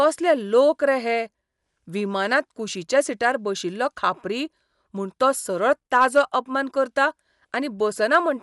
कसले लोक रे हे! विमानांत कुशीच्या सिटार बशिल्लो खापरी, म्हूण तो सरळ ताजो अपमान करता आनी बसना म्हणटा